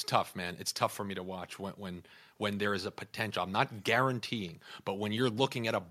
tough, man. It's tough for me to watch when when when there is a potential. I'm not guaranteeing, but when you're looking at a